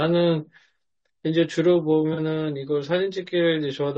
나는 이제 주로 보면은 이걸 사진 찍기를 이제 좋아하다